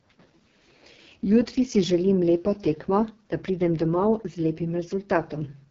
Jutri si želim lepo tekmo, da pridem domov z lepim rezultatom.